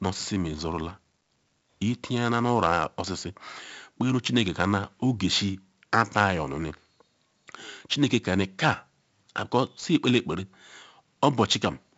nu oshishi ma izurula itiala nu oro oshishi kpenu chineke kana ogesiji kpa taan yo nuni chineke kanika kako so ikpelekperi obuchikam